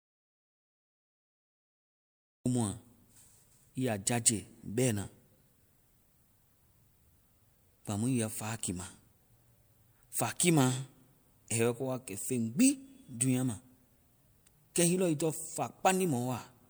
mua, ii ya jaje bɛna. Kpaŋ mu ii yɛ ii fa kima. Fa kimaa, a yɛ ii kɔ wa kɛ feŋ gbi dunya ma. Kɛ hiŋi lɔ ii tɔ fa kpaŋdi mɔɔ wa,